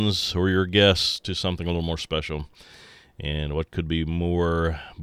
or your guests to something a little more special? And what could be more